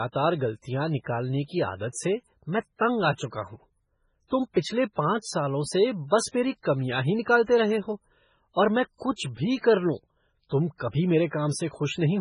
लगातार गलतियाँ निकालने की आदत से मैं तंग आ चुका हूँ, तुम पिछले पाँच सालों से बस मेरी कमियां ही निकालते रहे हो और मैं कुछ भी कर लूं, तुम कभी मेरे काम से खुश नहीं